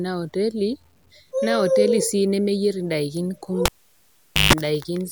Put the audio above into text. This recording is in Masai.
ena oteli naa oteli sii neyir indaikin kumok indaiki